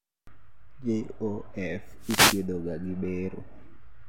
JOF ithiedho ga gi bero